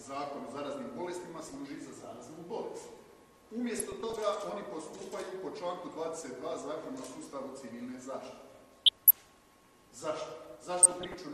zakon o zaraznim bolestima služi za zaraznu bolest. Umjesto toga oni postupaju po članku 22 Zakona o sustavu civilne zaštite. Zašto? Zašto priču